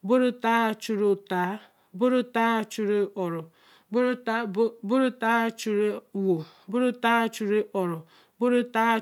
Obo ree bere a-chuu re haa Obo ree bere a-chuu re ō-rō obo ree haa a-chuu re e-wo obo ree haa a-chuu re ō ro obo ree haa